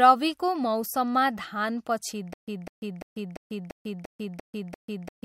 रविको मौसममा धानपछि